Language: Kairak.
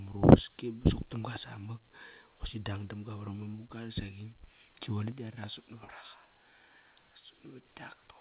mara uvaski ba suk tamga samak bosi dangdamga vara ma muga, saqi. Sivone da yare rasut navar aqa Rasut navat kiak